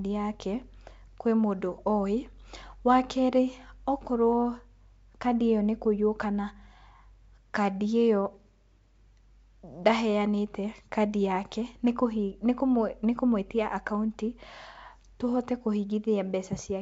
yake kwĩ mũndũ oĩ. Wa kerĩ akorwo kandi ĩyo nĩ kũiywo kana kandi ĩyo ndaheanĩte kandi yake, nĩ kũmwĩtia akaunti tũhote kũhingithia mbeca ciake